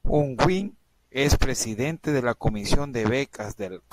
Unwin es Presidente de la "Comisión de Becas" del